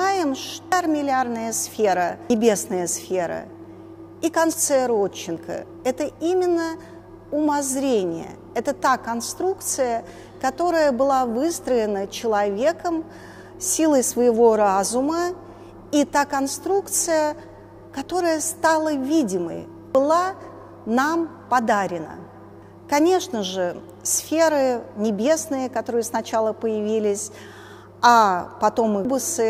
что армиллярная сфера, небесная сфера, и конструкция Родченко – это именно умозрение, это та конструкция, которая была выстроена человеком силой своего разума, и та конструкция, которая стала видимой, была нам подарена – Конечно же, сферы небесные, которые сначала появились, а потом и глобусы,